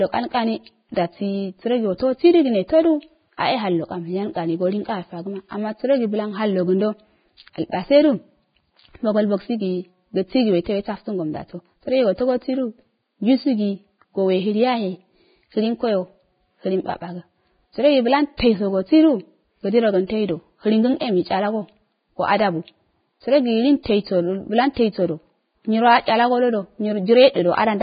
hallkolkuni dasi sərogi wasidu wotodu a e halloka məlyalinkani so linkayo tagəma awa səroji blan hallogandol basedu du bodol boggisi gəsi weto wesantangondaso səro wato wosidu jesudu lenk llunbabagə sərogi blan teisogosidu gidi rogən tedu dene meitchacago go adalsu sərogi blan teiso du nyiroa tchalagolgodo jiroyectədo a